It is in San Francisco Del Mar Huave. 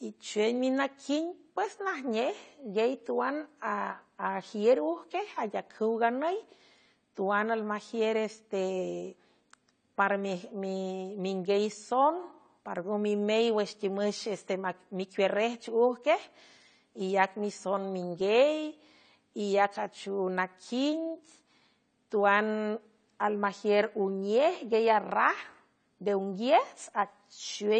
ichueng minaquing pues najnej nguiey tuan ajiür ujque ayacüw nganüy tuan almajier pr minguiey son par ngo mimey wex timüx este micuiürrejch ujque iac mison minguiey iac achu naquing tuan almajiür unej guieyarraj deunguiejts achwen